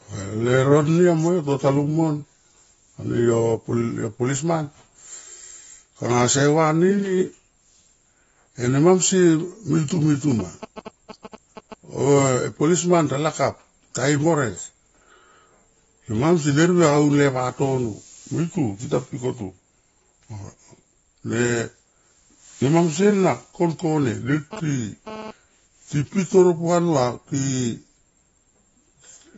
Leuro ni amo yo tota lung mon anga yo policeman, konga se va nini e nemam sie meitu, meitu ma oe policeman ta lakap ta him horek nemamsie be vriou au le vatono meitu tita pi koto ne mamsier na kon kone lek ti, ti pi toro puan nua ti